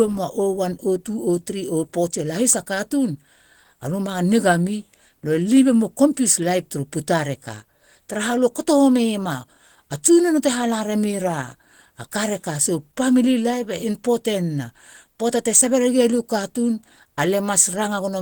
mou o one. o two. o three. o four. tsia lahisa katun alu maniga mi. lue leave emu confuse laip tara poata reka. taraha lue kato homiema tsunono te halarameira aka reka. pamili laip e impotenina na poata te sebe ragi lia a katun alie mas ranga gono